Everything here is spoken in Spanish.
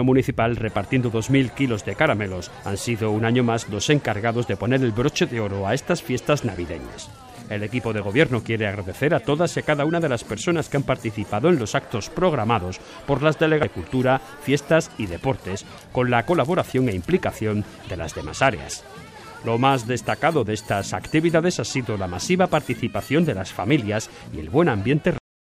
municipal repartiendo 2.000 kilos de caramelos, han sido un año más los encargados de poner el broche de oro a estas fiestas navideñas. El equipo de gobierno quiere agradecer a todas y cada una de las personas que han participado en los actos programados por las delegaciones de cultura, fiestas y deportes, con la colaboración e implicación de las demás áreas. Lo más destacado de estas actividades ha sido la masiva participación de las familias y el buen ambiente reinante,